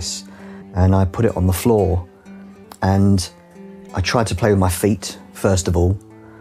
this? And I put it on the floor, and I tried to play with my feet first of all,